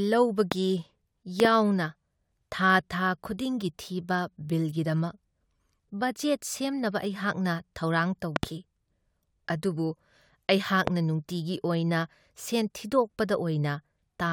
ꯂꯧꯕꯒꯤ ꯌꯥꯎꯅ ꯊꯥ ꯊꯥ ꯈꯨꯗꯤꯡꯒꯤ ꯊꯤꯕ ꯕꯤꯜꯒꯤꯗꯃꯛ ꯕꯖꯦꯠ ꯁꯦꯝꯅꯕ ꯑꯩꯍꯥꯛꯅ ꯊꯧꯔꯥꯡ ꯇꯧꯈꯤ, ꯑꯗꯨꯕꯨ ꯑꯩꯍꯥꯛꯅ ꯅꯨꯡꯇꯤꯒꯤ ꯑꯣꯏꯅ ꯁꯦꯟ ꯊꯤꯗꯣꯛꯄꯗ ꯑꯣꯏꯅ